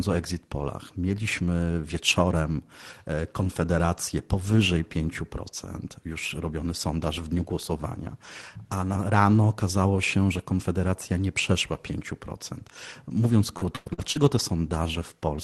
o exit polach, mieliśmy wieczorem e, konfederację powyżej 5%, już robiony sondaż w dniu głosowania, a na rano okazało się, że konfederacja nie przeszła 5%. Mówiąc krótko, dlaczego te sondaże w